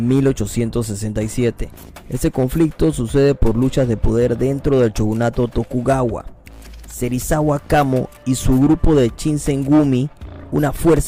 1867. Este conflicto sucede por luchas de poder dentro del shogunato Tokugawa. Serizawa Kamo y su grupo de Shinsengumi una fuerza